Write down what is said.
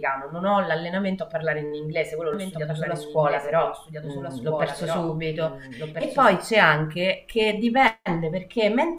americano. Non ho l'allenamento a parlare in inglese, quello l'ho studiato solo a scuola, però mh, l'ho perso subito. E poi c'è anche che dipende perché mentre